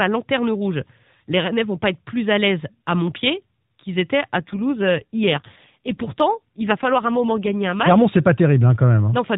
la lanterne rouge. Les Rennais vont pas être plus à l'aise à mon pied qu'ils étaient à Toulouse euh, hier. Et pourtant, il va falloir un moment gagner un match. Clairement, c'est pas terrible hein, quand même. Hein. Non, enfin,